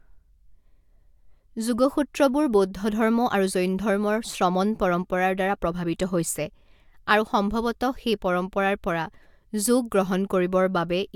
যোগ সূত্ৰবোৰ বৌদ্ধধৰ্ম আৰু জৈনধৰ্মৰ শ্ৰমণ পৰম্পৰাৰ দ্বাৰা প্ৰভাৱিত হৈছে, আৰু সম্ভৱতঃ সেই পৰম্পৰাৰ পৰা যোগ গ্ৰহণ কৰিবৰ বাবে